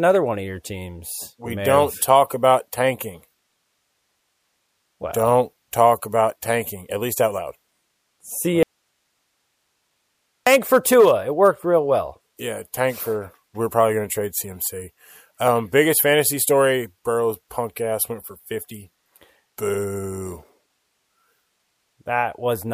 another one of your teams. We don't have. talk about tanking. Wow. Don't talk about tanking, at least out loud. CMC Tank for Tua. It worked real well. Yeah, tank for. We're probably going to trade CMC. Um, biggest fantasy story Burrow's punk ass went for 50. Boo. That was